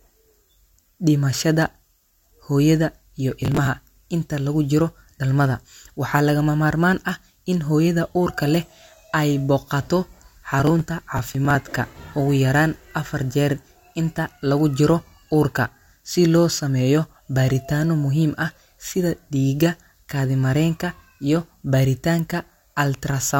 dhimashada hooyada iyo ilmaha inta lagu jiro dhalmada. Waxaa lagama maarmaan ah in hooyada uurka leh ay booqato xarunta caafimaadka ugu yaraan afar jeer inta lagu jiro uurka, si loo sameeyo baaritaanno muhiim ah sida dhiigga, kaadi mareenka, iyo baaritaanka ultrasound.